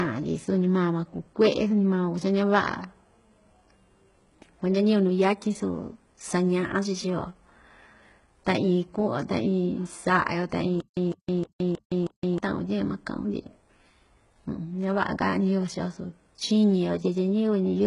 kata'an tyi suu‑ñi maa van kuu kue'e suu‑ñi maa van ku cha‑ñava'a kuandya ñɨvɨ nuu yatyin su saña'a‑chi chi‑yo ta iin ku'un‑yo ta iin sa'a‑yo ta iin makata'un tye'en maka'un tyi ña‑va'a ka'an ñiyɨvɨ chii‑yo su chiñi‑yo tyi tyiñɨvɨ ñiyɨ́vɨ